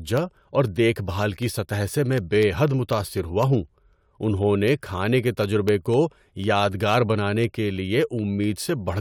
اور دیکھ بھال کی سطح سے میں بے حد متاثر ہوا ہوں۔ انہوں نے کھانے کے تجربے کو یادگار بنانے کے لیے امید سے بڑھ